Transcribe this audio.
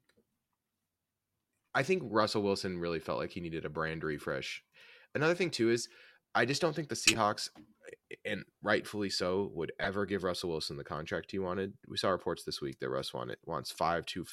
I think Russell Wilson really felt like he needed a brand refresh. Another thing too is I just don't think the Seahawks and rightfully so, would ever give Russell Wilson the contract he wanted. We saw reports this week that Russ wanted, wants five two